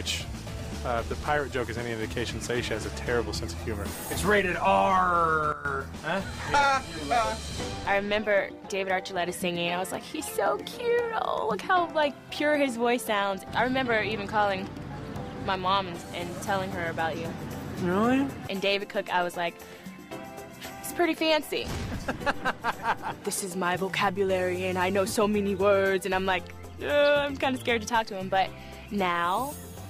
which. Uh, if the pirate joke is any indication, she has a terrible sense of humor. It's rated R. Huh? Yeah. I remember David Archuleta singing, I was like, he's so cute. Oh, look how like pure his voice sounds. I remember even calling my mom and telling her about you. Really? And David Cook, I was like, it's pretty fancy. this is my vocabulary, and I know so many words, and I'm like, oh, I'm kind of scared to talk to him. But now